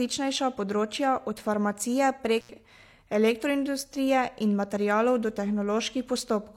najrazličnejša področja, od farmacije prek elektroindustrije in materialov do tehnoloških postopkov.